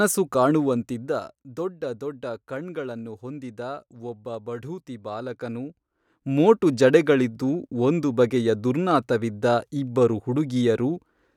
ಕನಸುಕಾಣುವಂತಿದ್ದ ದೊಡ್ಡ ದೊಡ್ಡ ಕಣ್ಗಳನ್ನು ಹೊಂದಿದ ಒಬ್ಬ ಬಢೂತಿ ಬಾಲಕನು ಮೋಟು ಜಡೆಗಳಿದ್ದು ಒಂದು ಬಗೆಯ ದುರ್ನಾತವಿದ್ದ ಇಬ್ಬರು ಹುಡುಗಿಯರು